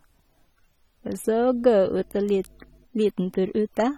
Og så gå ut en litl liten tur ute.